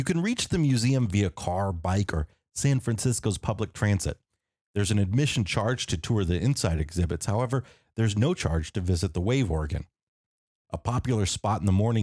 can reach the museum via car, bike, or San Francisco's public transit. There's an admission charge to tour the inside exhibits. However, there's no charge to visit the wave organ a popular spot in the morning